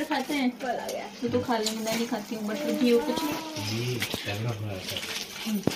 खाते हैं तो, तो खा लेंगे मैं नहीं खाती हूँ बटर घी कुछ नहीं